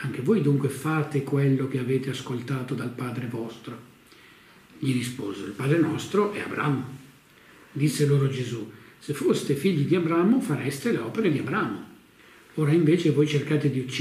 anche voi dunque fate quello che avete ascoltato dal Padre vostro. Gli rispose, il Padre nostro è Abramo. Disse loro Gesù, se foste figli di Abramo fareste le opere di Abramo. Ora invece voi cercate di